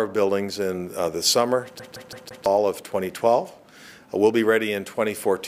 buildings in uh, the summer to fall of 2012. Uh, we'll be ready in 2014